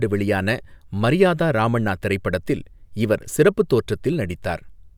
வெளியான மரியாதா ராமண்ணா திரைப்படத்தில் இவர் சிறப்புத் தோற்றத்தில் நடித்தார்.